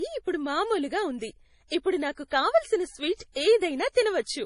ఇప్పుడు మామూలుగా ఉంది, ఇప్పుడు నాకు కావలసిన స్వీట్ ఏదైనా తినవచ్చు